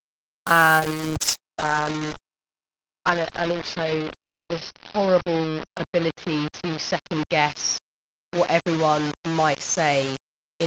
and um, and and also this horrible ability to second guess what everyone might say in